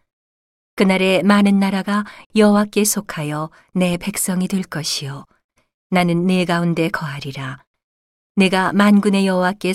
그날에 많은 나라가 여호와께 속하여 내 백성이 될 것이요. 나는 내 가운데 거하리라. 내가 만군의 여호와께서